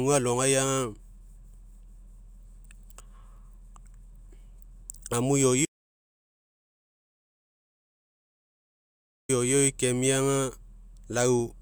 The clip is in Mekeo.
pagua alogaiga, amu ioioi ioioi kemiaga, iau